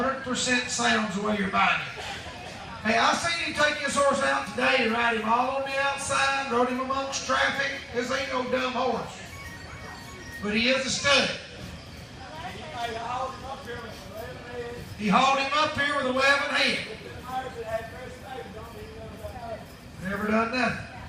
100% sounds the way you're buying it. Hey, I seen you take this horse out today and ride him all on the outside, rode him amongst traffic. This ain't no dumb horse. But he is a stud. He hauled him up here with 11 head. done nothing.